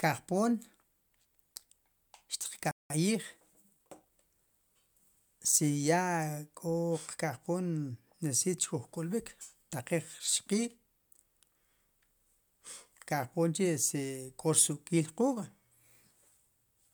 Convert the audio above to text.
qka'jpoon, xtiq ka'yij, si yaa k'o qka'jpoom. necesiit xkuj k'ulb'ik, xtaaqiij rxqiil. qka'jpoon chi' si k'o rsu'kiil quuk'